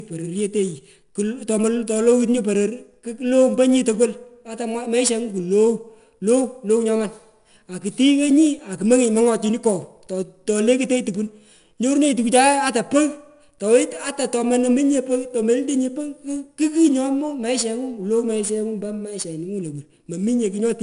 nyi poror mpo yeteyi tom tolowit nyi poror kulow ompo nyi tukul ata ma mashengu low, low nyoman akutinginy aimongenyi mongot nyini kogh tolekutech tukun nyorunenyi tukuchae ye ata pogh ata tomanamunginye tomelutenyinye pogh ku kukugh nyomo maishengu low maishengu mpo maisha nyengu lowur mominye kugh nyotingle